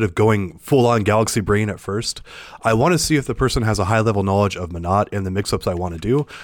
of going full on Galaxy Brain at first. I want to see if the person has a high level knowledge of Menat and the mixups I want to do.